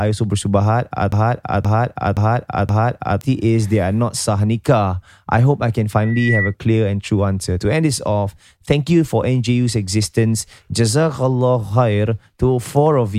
I also bersubahat atau reality is they are not sah nikah? I hope I can finally have a clear and true answer. To end this off, thank you for NJU's existence. Jazakallah khair to all four of